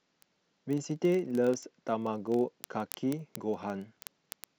Vicente loves Tamago Kake Gohan